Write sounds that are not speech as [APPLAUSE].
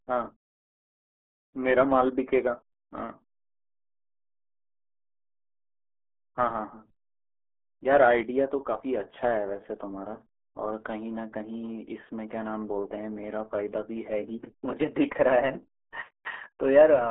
हाँ मेरा माल बिकेगा हाँ हाँ हाँ हाँ यार आइडिया तो काफ़ी अच्छा है वैसे तुम्हारा और कहीं ना कहीं इसमें क्या नाम बोलते हैं मेरा फायदा भी है ही [LAUGHS] मुझे दिख रहा है तो यार अ,